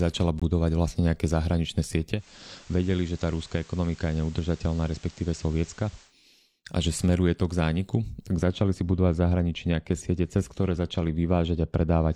začala budovať vlastne nejaké zahraničné siete. Vedeli, že tá rúska ekonomika je neudržateľná, respektíve sovietska a že smeruje to k zániku, tak začali si budovať zahraničí nejaké siete, cez ktoré začali vyvážať a predávať